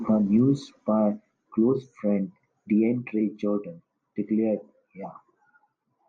the news by close friend DeAndre Jordan, declared, Yeah!